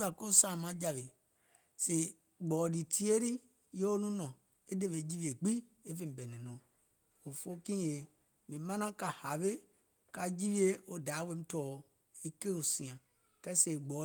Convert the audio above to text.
jɔ̀ȧ ko sȧȧŋ maŋjȧwè, sèè gbɔ̀ɔ̀ ɗì tìyèe lii yoo nɔŋ nɔ̀ŋ, ɗèwè jìwii gbiŋ fèim ɓɛ̀nɛ̀ŋ nɔ̀ɔŋ, òfoo kiìŋ yèè, mìŋ manȧn ka hawe ka jiwiè wo Dayȧ woim tɔ̀ɔ̀ e keì sìȧŋ, kɛɛ sèè gbɔ̀ɔ̀